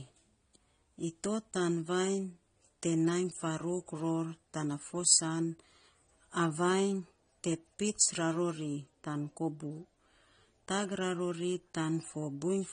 Ito tan vainy te nai faruk ror, tana fo saan, a vainy te pits rarori tan kobuu. tag ra rori tan buiny